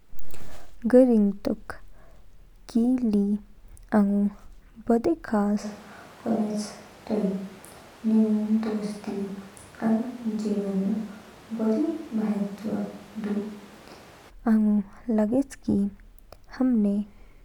गं रिंगतोक कि लीआंगू बोदी खास कोनेच तोई । निगू दोस्ती अंग जीवनऊ बोदी महत्व दू। आंगू लगेच कि हमने